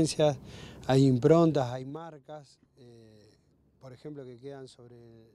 hay improntas, hay marcas, eh, por ejemplo, que quedan sobre